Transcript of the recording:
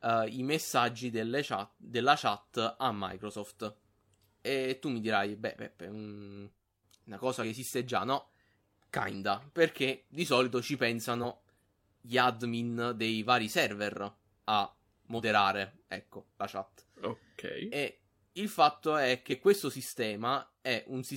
uh, i messaggi chat, della chat a Microsoft. E tu mi dirai, beh, Peppe, mm, una cosa che esiste già, no? Kinda, perché di solito ci pensano gli admin dei vari server a moderare, ecco, la chat. Ok. E il fatto è che questo sistema è un